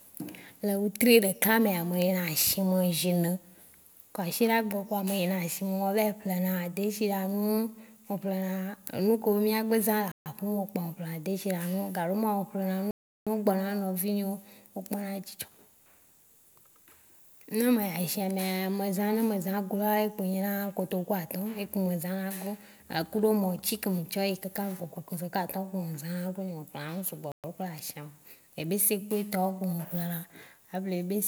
Le wetri ɖeka mea me le na shi zi ne. Kɔshiɖa gbe kpɔa me yina ashi me me vɛ ƒle n deshi ɖa nuo, me ƒle na nu ke wo mía gbe zã le aƒe me kpɔ kplɔ n deshi ɖa nu, gaɖo mea m ƒle na nu wo gbɔ na nɔvi nye wo, o kpɔ na dzidzɔ. Ne me yi shime, me zã na ne me zã na gloa ekpo enyi kotoku atɔ̃. Ekpo me zã na glo, gba kudo mɔtsi ke me tsɔ yi kaka gbɔ kotoku ze atɔ̃. Ekpo me kplɔ n tsɔ ƒle nu sugbɔ le ashi me. Ebese ku etɔ kpo me ƒle na.